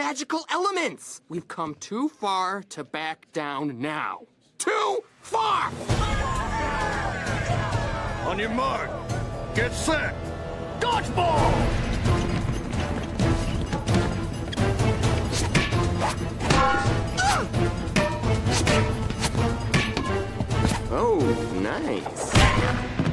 magical elements. We've come too far to back down now. Too far! On your mark, get set, dodgeball! Oh, nice.